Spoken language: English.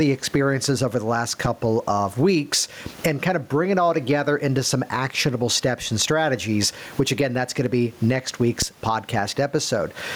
the experiences over the last couple of weeks, and kind of bring it all together into some actionable steps and strategies, which, again, that's going to be next week's podcast episode.